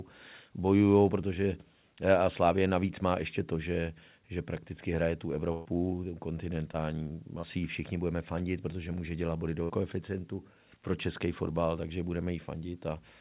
bojují, protože eh, a Slávě navíc má ještě to, že, že prakticky hraje tu Evropu, tu kontinentální, asi všichni budeme fandit, protože může dělat body do koeficientu pro český fotbal, takže budeme ji fandit a,